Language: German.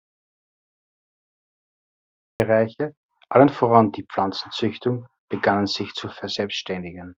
Teilbereiche, allen voran die Pflanzenzüchtung, begannen sich zu verselbständigen.